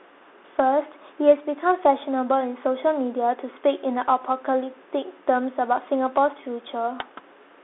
first it has become fashionable in social media to speak in apocalyptic terms about Singapore's future